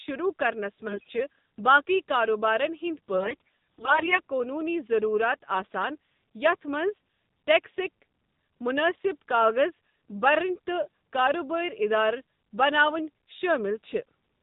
شروٗع کرنَس منٛز چھِ باقٕے کاروبارن ہٕنٛدۍ پٲٹھۍ واریٛاہ قوٗنوٗنی ضروٗرات آسان یَتھ منٛز ٹیکسٕکۍ منٲسِب کاغذ برٕنۍ تہٕ کاروبٲری اِدار بناون شٲمل چھ۔